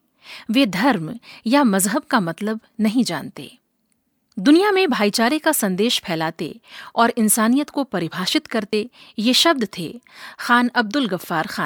वे धर्म या मजहब का मतलब नहीं जानते दुनिया में भाईचारे का संदेश फैलाते और इंसानियत को परिभाषित करते ये शब्द थे खान अब्दुल गफ्फार खान